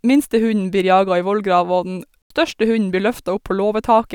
minste hunden blir jaga i vollgrava og den største hunden blir løfta opp på låvetaket.